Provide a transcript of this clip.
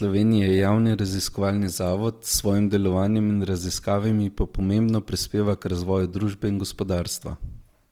Slovenije je javni raziskovalni zavod, s svojim delovanjem in raziskavami pa pomembno prispeva k razvoju družbe in gospodarstva.